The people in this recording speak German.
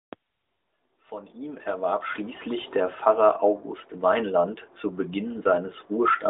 Von ihm erwarb schließlich der Pfarrer August Weinland zu Beginn seines Ruhestandes